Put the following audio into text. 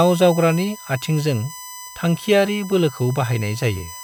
नाव जावग्रानि आथिंजों थांखियारि बोलोखौ बाहायनाय जायो।